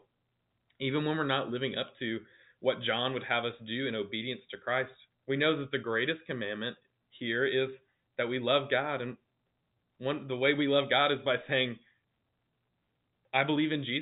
Even when we're not living up to what John would have us do in obedience to Christ. We know that the greatest commandment here is that we love God. And one the way we love God is by saying, I believe in